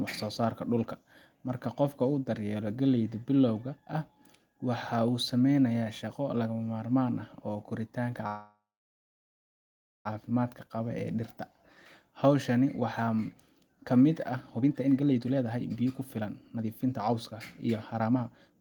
wax soosaarka dhulka. Marka qofka uu daryeelo galleyda bilowga ah, waxa uu sameynayaa shaqo lagama maarmaan u ah koritaanka caafimaad qaba ee dhirta. Hawshan waxaa ka mid ah hubinta in galleydu helayso biyo ku filan, nadiifinta cawska iyo haramaha